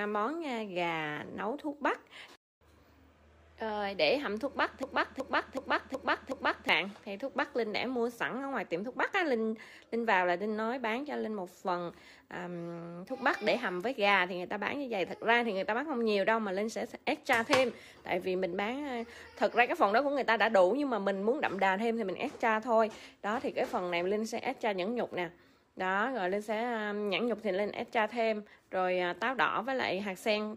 món ờ, gà nấu thuốc bắc rồi để hầm thuốc bắc thì bạn. Thì thuốc bắc Linh đã mua sẵn ở ngoài tiệm thuốc bắc á Linh Linh vào là Linh nói bán cho Linh một phần um, thuốc bắc để hầm với gà thì người ta bán như vậy. Thật ra thì người ta bán không nhiều đâu mà Linh sẽ extra thêm. Tại vì mình bán thật ra cái phần đó của người ta đã đủ nhưng mà mình muốn đậm đà thêm thì mình extra thôi. Đó thì cái phần này Linh sẽ extra nhẫn nhục nè đó rồi linh sẽ nhãn nhục thì linh extra thêm rồi à, táo đỏ với lại hạt sen